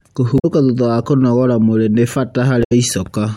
Kũhurũka thutha wa kũnogora mwĩri nĩ bata harĩ icoka.